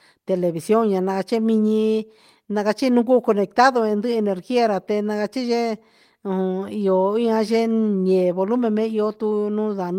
televicion lñana chemiñi nakachiniunu conetacdo enduu energia tena nachiyee, an ihó iin an yeen ndié de volumen ihó tu nuu ndanu'u